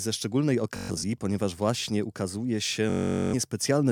ze szczególnej okazji, ponieważ właśnie ukazuje się specjalne